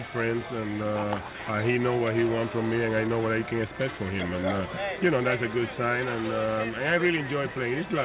friends, and uh, uh he know what he wants from me, and I know what I can expect from him. And uh, you know that's a good sign, and, um, and I really enjoy playing. It's a lot